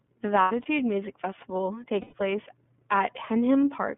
The Latitude music festival takes place at Henham Park